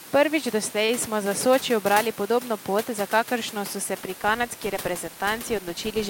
Prvič doslej smo za Soči ubrali podobno pot, za kakršno so se pri kanadski reprezentanci odločili